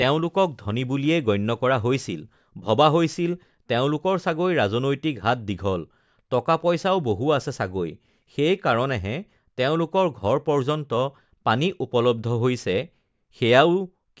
তেওঁলোকক ধনী বুলিয়েই গণ্য কৰা হৈছিল, ভবা হৈছিল তেওঁলোকৰ চাগৈ ৰাজনৈতিক হাত দীঘল, টকা পইচাও বহু আছে চাগৈ, সেইকাৰনেহে তেওঁলোকৰ ঘৰ পৰ্যন্ত পানী উপলব্ধ হৈছে সেয়াও